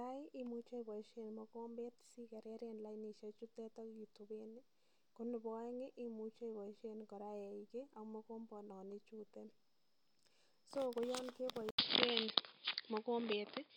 imuche iboisyen mokombet sikereren lainishek chutet akituben, ko nebo aeng imuche iboisyen koraa eik ak mokombanon ichute, so ko yon kebaisyen mokombet